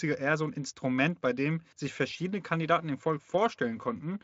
eher so ein Instrument, bei dem sich verschiedene Kandidaten im Volk vorstellen konnten,